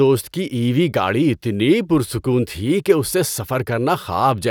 دوست کی E V گاڑی اتنی پرسکون تھی کہ اس سے سفر کرنا خواب